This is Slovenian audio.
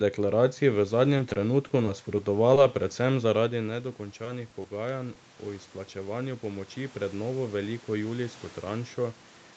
deklaraciji v zadnjem trenutku nasprotovala predvsem zaradi nedokončanih pogajanj o izplačevanju pomoči pred novo veliko julijsko tranšo,